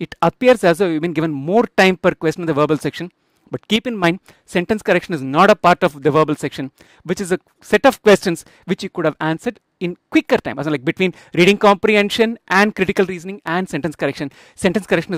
It appears as though we've been given more time per question in the verbal section. But keep in mind, sentence correction is not a part of the verbal section, which is a set of questions which you could have answered in quicker time. As in like between reading comprehension and critical reasoning and sentence correction. Sentence correction is